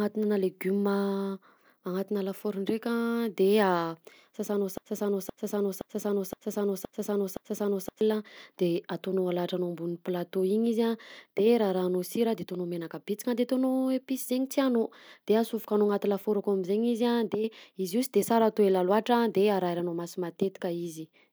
anatonoana legioma anaty lafaoro ndreka de a sasana sara baranjela de ataonao alahatranao ambony plateau iny izy a de rarahanao sira de ataonao manaka bisika de ataonao epice zegny tianao de asofokanao anaty lafaoro akao amizegny izy a de izy io sy de sara atao ela laotra de ararahina maso matetika izy